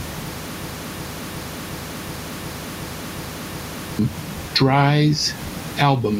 from "Dry"s album